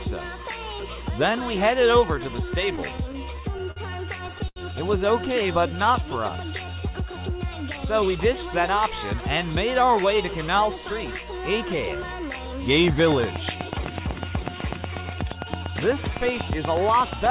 Then we headed over to the stables. It was okay, but not for us. So we ditched that option and made our way to Canal Street, aka Gay Village. This space is a lot better than